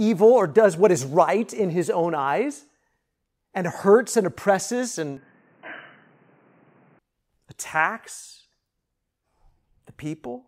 evil or does what is right in his own eyes and hurts and oppresses and attacks people.